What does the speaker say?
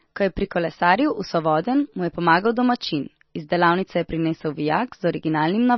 Ko je prikolesaril v Sovodenj, mu je pomagal domačin: "Iz delavnice je prinesel vijak z originalnim